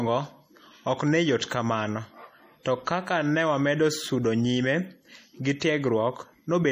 ok noyot kamano, to kaka ne wamedo sudo nyime gitiegruok, nobet